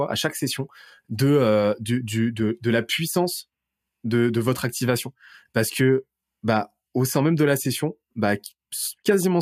à chaque session, de euh, du, de, de la puissance de, de votre activation, parce que bah au sein même de la session, bah quasiment